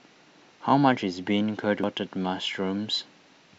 how much is Beancurd Assorted Mushrooms